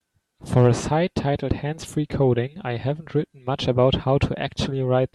For a site titled Hands-Free Coding, I haven't written much about How To Actually Write The